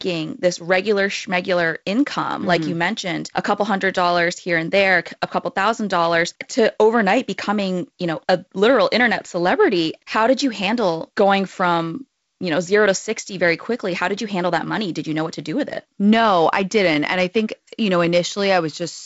making this regular schmegular income, mm-hmm. like you mm-hmm. mentioned, a couple hundred dollars here and there, a couple thousand dollars, to overnight becoming, you know, a literal internet celebrity. How did you handle going from you know, zero to 60 very quickly. How did you handle that money? Did you know what to do with it? No, I didn't. And I think, you know, initially I was just